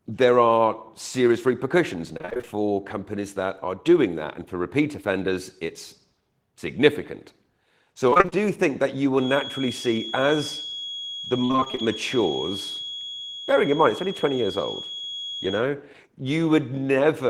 there are serious repercussions now for companies that are doing that, and for repeat offenders, it's significant. So I do think that you will naturally see as the market matures, bearing in mind it's only 20 years old, you know, you would never